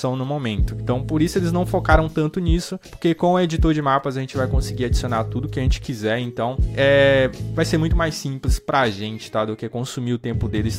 no momento. Então por isso eles não focaram tanto nisso, porque com o editor de mapas a gente vai conseguir adicionar tudo que a gente quiser, então é, vai ser muito mais simples pra gente, tá? Do que consumir o tempo deles